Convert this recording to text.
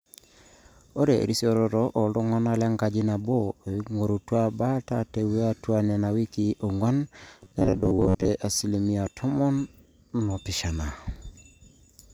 ore erisioroto ooltung'anak lenkaji nabo oing'orutua baata tiatwa nena wikii ong'wan netadowuo te asilimia tomon oopishana